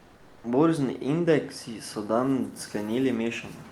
Borzni indeksi so dan sklenili mešano.